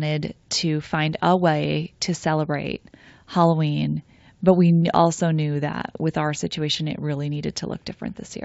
wanted to find a way to celebrate Halloween, but we also knew that with our situation, it really needed to look different this